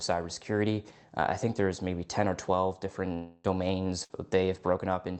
cybersecurity. Uh, I think there's maybe 10 or 12 different domains they have broken up